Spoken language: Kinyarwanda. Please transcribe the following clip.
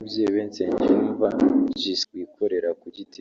n’ababyeyi be Nsengiyumva Giscard wikorera ku giti